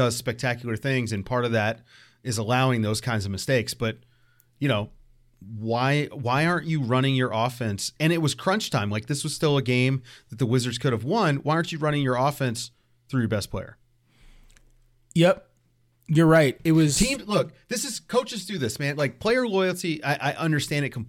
does spectacular things, and part of that is allowing those kinds of mistakes. But you know, why why aren't you running your offense? And it was crunch time. Like this was still a game that the Wizards could have won. Why aren't you running your offense through your best player? Yep. You're right. It was team. Look, this is coaches do this, man. Like player loyalty, I, I understand it